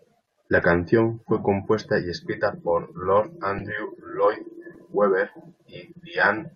La canción fue compuesta y escrita por Lord Andrew Lloyd Webber y Diane